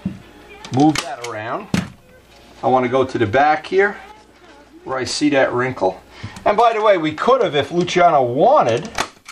Move that around. I want to go to the back here, where I see that wrinkle. And by the way, we could have, if Luciano wanted,